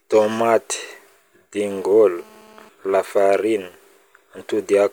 tomaty, dingolo, lafarina, atodyt